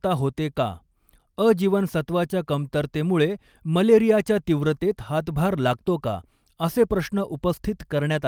होते का, 'अ' जीवनसत्त्वाच्या कमतरतेमुळे मलेरियाच्या तीव्रतेत हातभार लागतो का, असे प्रश्न उपस्थित करण्यात